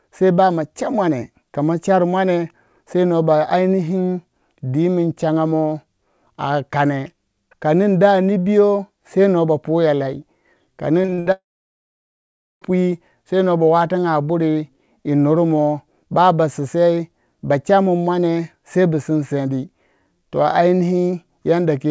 bama cha muane kama char muane s ai nihin dimin changa moh kaneh kanin da nibiyoh nor ba puya lei kanin pwi sei nor ba watang a buri yi nur mor ba chai mun muane sei bu sinsendi to ai nihin kunoh